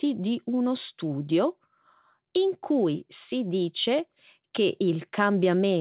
di uno studio in cui si dice che il cambiamento